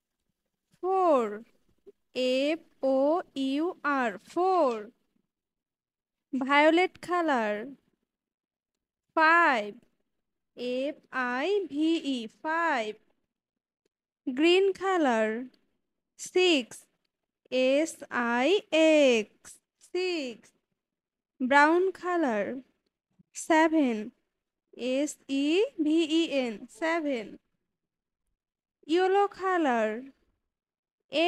4. F O U R 4. Violet color. 5. F I V E five green colour six S I X six brown colour seven S E V E N seven yellow colour